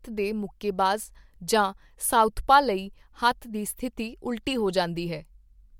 ਦੇ ਮੁੱਕੇਬਾਜ਼ ਜਾਂ 'ਸਾਊਥਪਾ' ਲਈ ਹੱਥ ਦੀ ਸਥਿਤੀ ਉਲਟੀ ਹੋ ਜਾਂਦੀ ਹੈ।